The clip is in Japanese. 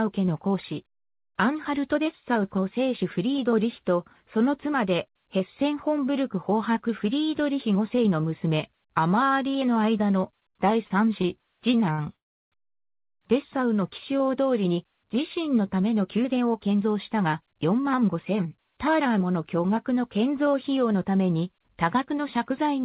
ウ家の公子。アンハルト・デッサウ後、正子フリードリヒと、その妻で、ヘッセン・ホンブルク・法ク・フリードリヒ5世の娘、アマーリエの間の第三子、次男。デッサウの騎士王通りに、自身のための宮殿を建造したが、4万5千、ターラーもの巨額の建造費用のために、多額の借財